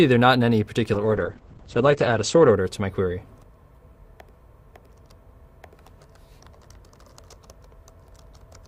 they're not in any particular order, so I'd like to add a sort order to my query.